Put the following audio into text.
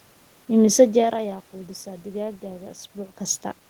imise jeer ayaa quudisaa digaaggaaga isbuuc kasta